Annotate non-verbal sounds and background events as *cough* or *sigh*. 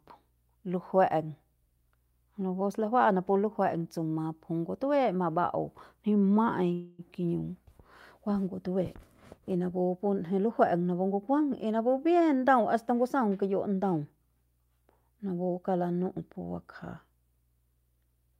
lujue'eng napu slajua'a napu lujue'eng tsumap jui ngutue mamba'au nji ma'ai kiñu kua ngutue *noise* y napu punje lujue'eng napu ngukuang y napu bien ndau hasta ngusaung kiyu ndau napu kauk lanu'u pu bakja.